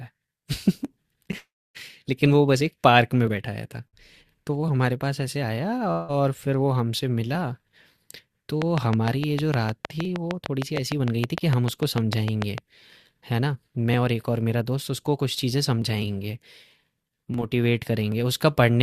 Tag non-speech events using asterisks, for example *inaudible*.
है *laughs* लेकिन वो बस एक पार्क में बैठाया था तो वो हमारे पास ऐसे आया और फिर वो हमसे मिला तो हमारी ये जो रात थी वो थोड़ी सी ऐसी बन गई थी कि हम उसको समझाएंगे है ना मैं और एक और मेरा दोस्त उसको कुछ चीज़ें समझाएंगे मोटिवेट करेंगे उसका पढ़ने